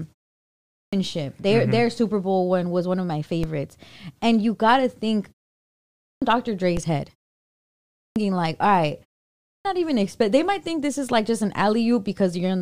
showmanship. Their mm-hmm. their Super Bowl one was one of my favorites, and you gotta think Dr. Dre's head. He's thinking like, all right, not even expect they might think this is like just an alley oop because you're on